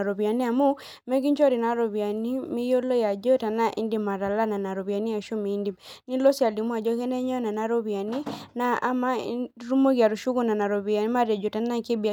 ropiyiani amu mikinchori naa iropiyiani mayioloi ajo tenaa indiim atalaaa nena ropiyiani ashuu miindim nilo sii alimu ajo kenenyoo nena ropiyiani naa amaa itumoki atushoko nena ropiyiani matejo tenaa ke